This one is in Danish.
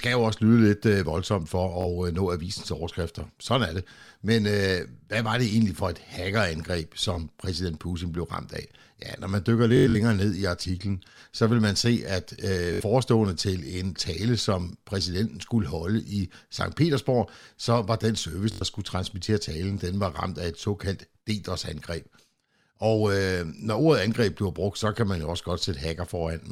skal jo også lyde lidt øh, voldsomt for at øh, nå avisens overskrifter. Sådan er det. Men øh, hvad var det egentlig for et hackerangreb, som præsident Putin blev ramt af? Ja, når man dykker lidt længere ned i artiklen, så vil man se, at øh, forestående til en tale, som præsidenten skulle holde i St. Petersborg, så var den service, skulle transmittere talen, den var ramt af et såkaldt DDoS-angreb. Og øh, når ordet angreb bliver brugt, så kan man jo også godt sætte hacker foran,